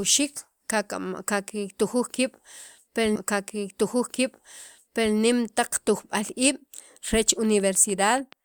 rajawxiik kika kiktujuj kiib' pil nem taq tujb'al iib' reech universidad